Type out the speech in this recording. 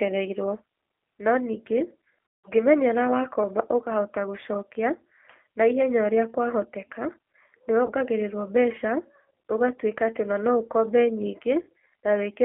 wacereirwo, no ningĩ ũngĩmenyera wakomba ũkahota gũcokia na ihenya o ũrĩa kwahoteka nĩwongagĩrĩrwo mbeca ũgatuĩka atĩ ona no ũkombe nyingĩ na wĩke